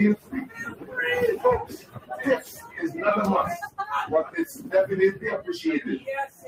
feel free. Folks, tips is not a must, but it's definitely appreciated.